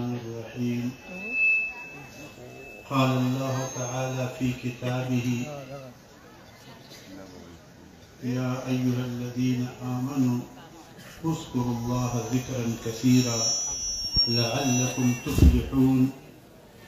الرحيم قال الله تعالى في كتابه يا أيها الذين آمنوا اذكروا الله ذكرا كثيرا لعلكم تفلحون